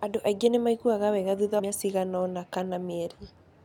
Andũ aingĩ nĩ maiguaga wega thutha ciumia ciganoina kana mieri.